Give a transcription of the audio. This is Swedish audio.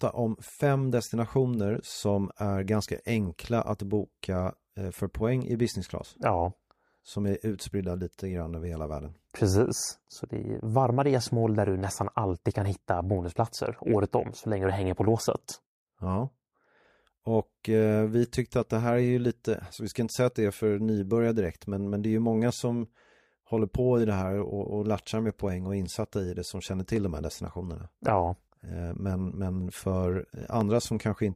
om fem destinationer som är ganska enkla att boka eh, för poäng i business class. Ja. Som är utspridda lite grann över hela världen. Precis, så det är varma resmål där du nästan alltid kan hitta bonusplatser året om så länge du hänger på låset. Ja. Och eh, vi tyckte att det här är ju lite, så alltså vi ska inte säga att det är för nybörjare direkt, men, men det är ju många som håller på i det här och, och latchar med poäng och insatta i det som känner till de här destinationerna. Ja. Eh, men, men för andra som kanske